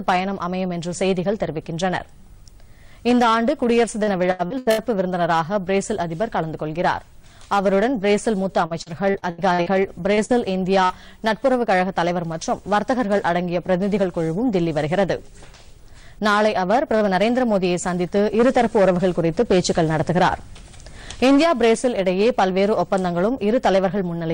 பயணம் அமையும் என்று செய்திகள் தெரிவிக்கின்றன இந்த ஆண்டு குடியரசு தின விழாவில் சிறப்பு விருந்தினராக பிரேசில் அதிபர் கலந்து கொள்கிறார் அவருடன் பிரேசில் மூத்த அமைச்சர்கள் அதிகாரிகள் பிரேசில் இந்தியா நட்புறவு கழக தலைவர் மற்றும் வர்த்தகர்கள் அடங்கிய பிரதிநிதிகள் குழுவும் தில்லி வருகிறது நாளை அவர் பிரதமர் நரேந்திர மோடியை சந்தித்து இருதரப்பு உறவுகள் குறித்து பேச்சுக்கள் நடத்துகிறார் இந்தியா பிரேசில் இடையே பல்வேறு ஒப்பந்தங்களும் இரு தலைவர்கள் முன்னிலையில்